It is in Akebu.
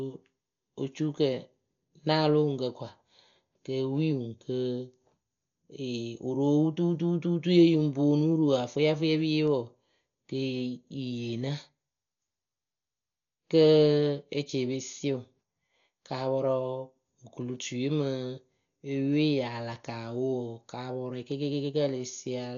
ocuukǝ naa lo oŋuŋkǝ kwa kɨ e wii ŋwɨ kɨɨ wɨrooputuputuyǝ we yɨŋ poŋ onuuru wǝ; afʊyɛfʊyɛpiye wǝǝ kɨ yɨ yeena kɨɨ e ci e pe sie ŋwɨ ka pɔrʊ okulutuye mɨ oyuwe yaa laka o wo wǝǝ ka pɔrʊ yɨ kɩɩkɩkɩkɩkɩ kǝ́ le sie a la